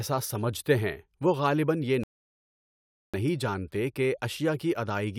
ایسا سمجھتے ہیں وہ غالبأ یہ نہیں جانتے کہ اشیاء کی ادائیگی